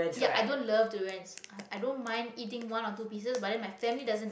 ya i don't love durians i i don't mind eating one or two pieces but then my family doesn't